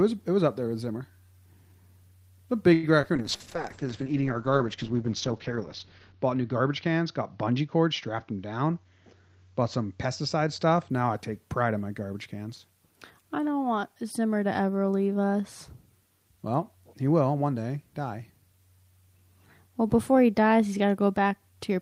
was. It was up there with Zimmer. The big raccoon is fat because it's been eating our garbage because we've been so careless. Bought new garbage cans, got bungee cords, strapped them down, bought some pesticide stuff. Now I take pride in my garbage cans. I don't want Zimmer to ever leave us. Well, he will one day die. Well, before he dies, he's got to go back to your